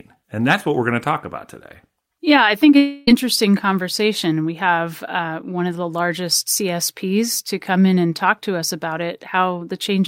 And that's what we're going to talk about today. Yeah, I think interesting conversation. We have uh, one of the largest CSPs to come in and talk to us about it, how the change